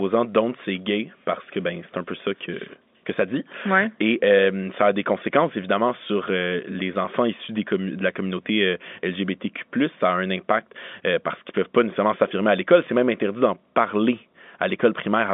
opposants Don't say gay parce que ben c'est un peu ça que que ça dit. Ouais. Et euh, ça a des conséquences, évidemment, sur euh, les enfants issus des de la communauté euh, LGBTQ+. Ça a un impact parce qu'ils peuvent pas nécessairement s'affirmer à l'école. C'est même interdit d'en parler à l'école primaire